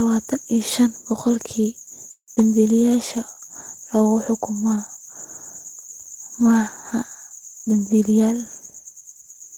25 boqolkiiba danbiilayaasha la xukumay maaha dambiilayaal.